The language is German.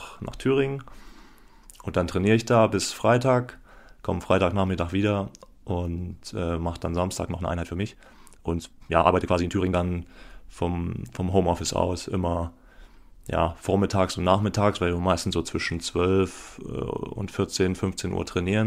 nach Thüringen und dann trainiere ich da bis Freitag, komme Freitagnachmittag wieder und äh, mache dann Samstag noch eine Einheit für mich und ja, arbeite quasi in Thüringen dann vom, vom Homeoffice aus immer ja, vormittags und nachmittags, weil wir meistens so zwischen 12 äh, und 14, 15 Uhr trainieren.